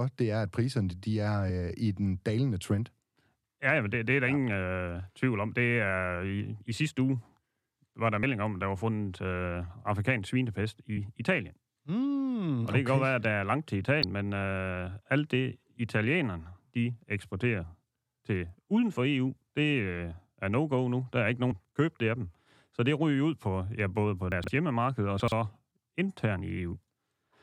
det er, at priserne de er øh, i den dalende trend? Ja, men det, det er der ja. ingen øh, tvivl om. Det er i, i sidste uge var der melding om, at der var fundet øh, afrikansk svinepest i Italien. Mm, og det okay. kan godt være, at der er langt til Italien, men øh, alt det italienerne, de eksporterer til uden for EU, det øh, er no-go nu. Der er ikke nogen, køber det af dem. Så det ryger ud på, ja, både på deres hjemmemarked og så internt i EU.